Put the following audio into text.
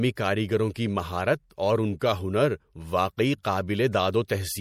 کاریگروں کی مہارت اور ان کا ہنر واقعی قابل داد و تحسین